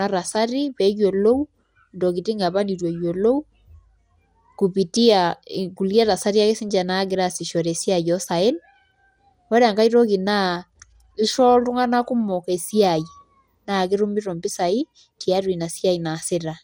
tasati pee eyiolou ntokitin apa nitu eyiolou kupitia kulie tasaki ake naagira aasishore eisiai oosaen, ore enkae toki naa ishoo iltung'anak kumok esiai naa ketumito mpisaai tiatua ina siai naasita.